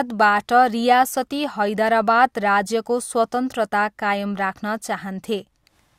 भारतबाट रियासती हैदरावाद राज्यको स्वतन्त्रता कायम राख्न चाहन्थे,